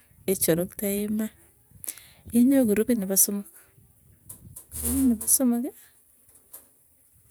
ichuirukte imaa, inyoo kurupit nepo somok.